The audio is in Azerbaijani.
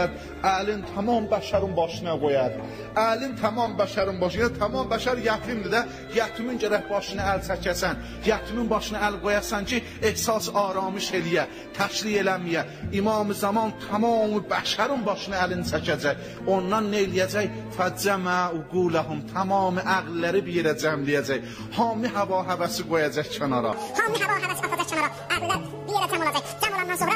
əlin tamam bəşərin başına qoyar. Əlin tamam bəşərin başına, yəni tamam bəşər yətimdir də, yətimin gərək başına əl çəkəsən, yətimin başına əl qoyasan ki, ehsas aramış eləyə, təşri eləməyə. İmam zaman tamam bəşərin başına əlini çəkəcək. Ondan nə eləyəcək? Fəccəmə uqulahum. Tamam əqlləri bir yerə cəmləyəcək hamı hava həvəsi qoyacaq kənara, hamı hava həvəsi atacaq kənara, əqlilər bir yerə cəm olacaq. Cəm olandan sonra